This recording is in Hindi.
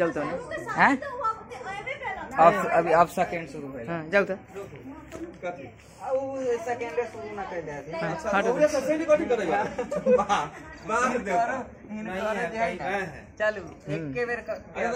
जाओ तो हैं तो आप हाँ, अभी आप सेकंड शुरू भेल हां जाओ तो आउ सेकंड शुरू ना कर दे हां ओकरे सबसे रिकॉर्डिंग करेगा वाह हाँ। वाह देखो नहीं है चलो एक हम्म। के बेर अरे